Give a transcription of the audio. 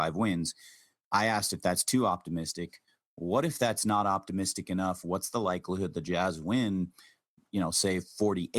wins. I asked if that's too optimistic. What if that's not optimistic enough? What's the likelihood the Jazz win? You know, say 48